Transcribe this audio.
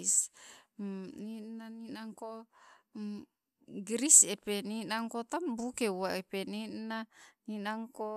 rais ninna ninangko cris eppe nina tang buu kee uwa epee nina ninanko